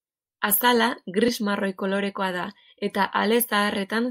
Azala, gris-marroi kolorekoa da eta ale zaharretan